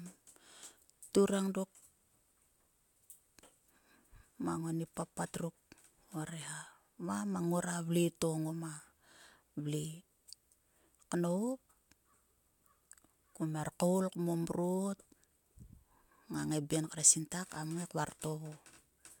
turang dok mang oni papat ruk o reha va mang ngora vle to ngoma vle. Knop kom herâ koul momorot ngang e ben kre sinta kam ngai kvartovo.